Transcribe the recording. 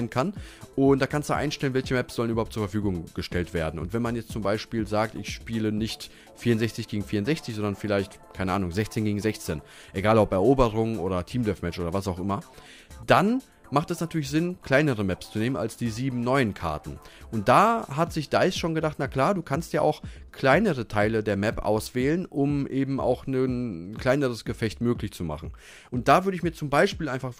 kann und da kannst du einstellen, welche Maps sollen überhaupt zur Verfügung gestellt werden. Und wenn man jetzt zum Beispiel sagt, ich spiele nicht 64 gegen 64, sondern vielleicht, keine Ahnung, 16 gegen 16, egal ob Eroberung oder Team Deathmatch oder was auch immer, dann macht es natürlich Sinn, kleinere Maps zu nehmen als die sieben neuen Karten. Und da hat sich DICE schon gedacht, na klar, du kannst ja auch kleinere Teile der Map auswählen, um eben auch ein kleineres Gefecht möglich zu machen. Und da würde ich mir zum Beispiel einfach